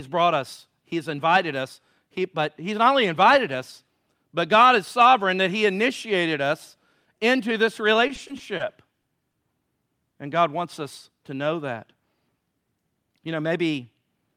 brought us, He's invited us, he, but He's not only invited us, but God is sovereign that He initiated us into this relationship. And God wants us to know that. You know, maybe